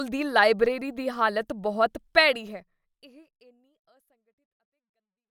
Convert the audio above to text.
ਦੀ library ਦੀ ਹਾਲਤ ਬਹੁਤ ਭੈੜੀ ਹੈ, ਇਹ ਇੰਨੀ ਅਸੰਗਠਿਤ ਅਤੇ ਗੰਦੀ